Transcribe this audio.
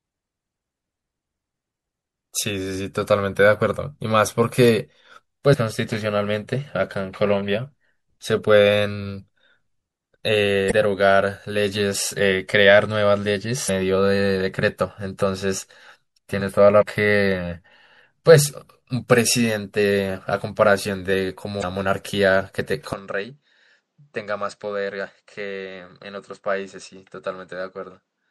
Sí, sí, sí, totalmente de acuerdo. Y más porque, pues constitucionalmente, acá en Colombia, se pueden eh, derogar leyes, eh, crear nuevas leyes medio de decreto. Entonces, tienes toda la que, pues, un presidente, a comparación de como una monarquía que te, con rey, tenga más poder que en otros países. Sí, totalmente de acuerdo.